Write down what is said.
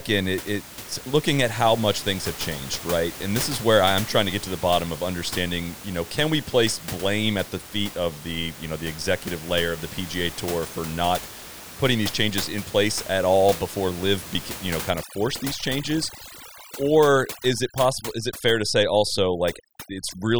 in, it, it looking at how much things have changed, right? And this is where I'm trying to get to the bottom of understanding, you know, can we place blame at the feet of the, you know, the executive layer of the PGA Tour for not putting these changes in place at all before LIV beca- you know kind of forced these changes or is it possible is it fair to say also like it's really